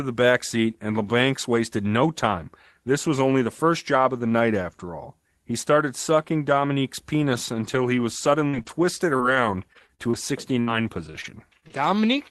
the back seat, and LeBanks wasted no time. This was only the first job of the night, after all. He started sucking Dominique's penis until he was suddenly twisted around to a 69 position. Dominique